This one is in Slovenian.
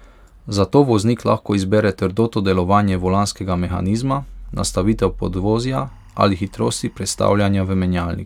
Zato voznik lahko izbere trdoto delovanja volanskega mehanizma, nastavitev podvozja ali hitrosti prestavljanja v menjalniku.